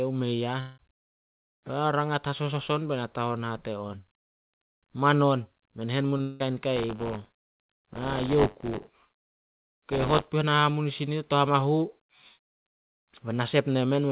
"Mei ah." Rangat hasosos on bei natahon hate on, "Manon, men hen munah kain ih bong." "Ah, youh ku." Hot punai hamunisin i ih, to hamahu, ba na sep nemen, men